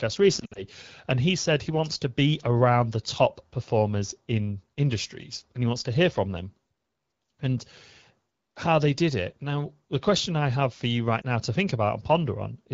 recently, and he said he wants to be around the top performers in industries and he wants to hear from them. And how they did it. Now, the question I have for you right now to think about and ponder on